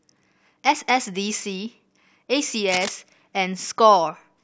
S S D C A C S and Score